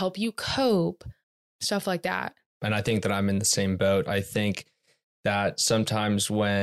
help you cope, stuff like that. And I think that I'm in the same boat. I think that sometimes when